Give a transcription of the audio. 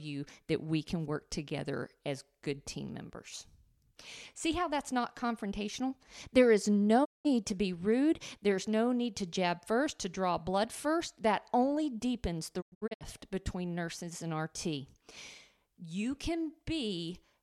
you that we can work together as good team members. See how that's not confrontational? There is no need to be rude. There's no need to jab first, to draw blood first. That only deepens the rift between nurses and RT. You can be